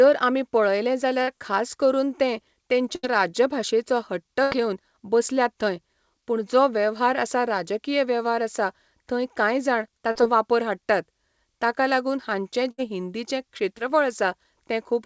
जर आमी पळयलें जाल्यार खास करून तें तेंच्या राज्यभाशेचो हट्ट घेवन बसल्यात थंय. पूण जो वेव्हार आसा राजकीय वेव्हार आसा थंय कांय जाण ताचो वापर हाडटात. ताका लागून हांचे जें हिंदीचें क्षेत्रफळ आसा तें खूब